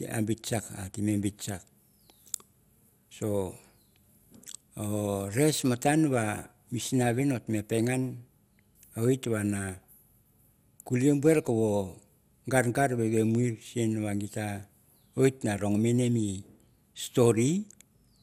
tem sensis a tem no bit chuck so or tem no res matan misna vin sin na ronmei mi stori.